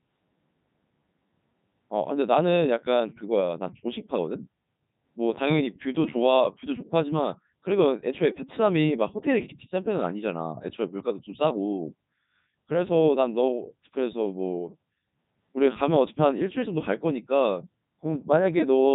어, 아, 근데 나는 약간 그거야. 난 조식파거든? 뭐 당연히 뷰도 좋아, 뷰도 좋고 하지만 그리고 애초에 베트남이 막 호텔이 그렇게 비싼 편은 아니잖아. 애초에 물가도 좀 싸고. 그래서 난 너 그래서 뭐 우리 가면 어차피 한 일주일 정도 갈 거니까 그럼 만약에 너